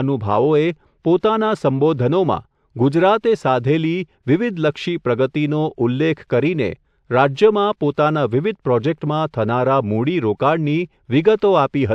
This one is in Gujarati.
મહાનુભાવોએ, પોતાના સંબોધનોમાં, ગુજરાતે સાધેલી, વિવિધલક્ષી પ્રગતિનો, ઉલ્લેખ કરીને, રાજ્યમાં પોતાના વિવિધ પ્રોજેક્ટમાં, થનારા મૂડી રોકાણની, વિગતો આપી